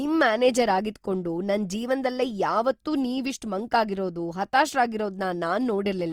ನಿಮ್ ಮ್ಯಾನೇಜರ್ ಆಗಿದ್ಕೊಂಡು ನನ್ ಜೀವನ್ದಲ್ಲೇ ಯಾವತ್ತೂ ನೀವಿಷ್ಟ್‌ ಮಂಕಾಗಿರೋದು, ಹತಾಶ್ರಾಗಿರೋದ್ನ ನಾನ್‌ ನೋಡಿರ್ಲಿಲ್ಲ.